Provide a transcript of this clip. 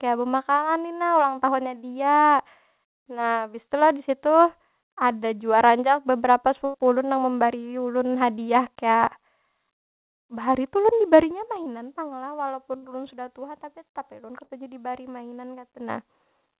Kaya, bemakanan ni nah, ulang tahun nya diya. Na abis tu lo di situ ada jua rancak beberapa sepupu ulun nang membarii ulun hadiah, kaya bahari tu ulun dibarinya mainan pang lah. Walaupun ulun sudah tuha tapi tetap ai ulun katuju dibari mainan kaytu nah.